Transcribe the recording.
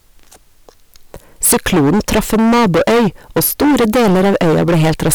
Syklonen traff en naboøy, og store deler av øya ble helt